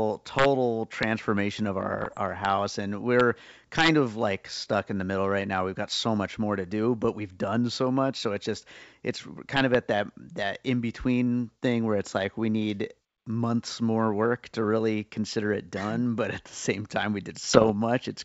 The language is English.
total transformation of our our house. And we're kind of like stuck in the middle right now. We've got so much more to do, but we've done so much, so it's just it's kind of at that that in between thing where it's like we need months more work to really consider it done but at the same time we did so much it's